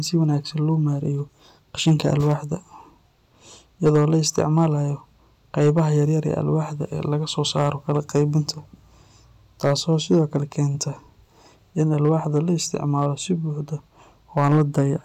si wanaagsan loo maareeyo qashinka alwaaxda, iyadoo la isticmaalayo qaybaha yaryar ee alwaaxda ee laga soo saaro kala qaybinta, taasoo sidoo kale keenta in alwaaxda la isticmaalo si buuxda oo aan la dayacin.